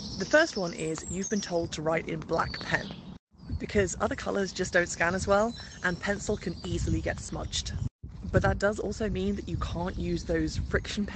The first one is you've been told to write in black pen because other colours just don't scan as well and pencil can easily get smudged. But that does also mean that you can't use those friction